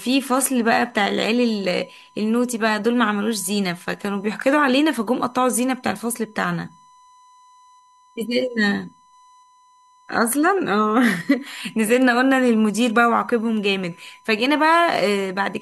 في فصل بقى بتاع العيال ال- النوتي بقى دول ما عملوش زينه فكانوا بيحقدوا علينا فجم قطعوا الزينه بتاع الفصل بتاعنا نزلنا اصلا اه نزلنا قلنا للمدير بقى وعاقبهم جامد فجينا بقى آه، بعد